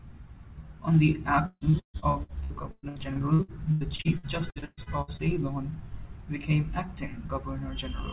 On the absence of the governor-general, the Chief Justice of Ceylon became acting Governor-General.